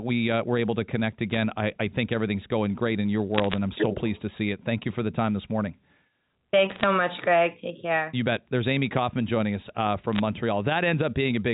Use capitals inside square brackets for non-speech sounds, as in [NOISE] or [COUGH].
we uh, were able to connect again. I, I think everything's going great in your world, and I'm so [LAUGHS] pleased to see it. Thank you for the time this morning. Thanks so much, Greg. Take care. You bet. There's Amy Kaufman joining us uh, from Montreal. That ends up being a big